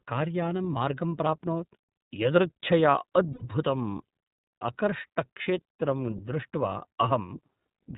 कार्यानं मार्गं प्राप्नोत्, यदृच्छया अद्भुतम् अकर्ष्टक्षेत्रं दृष्ट्वा अहं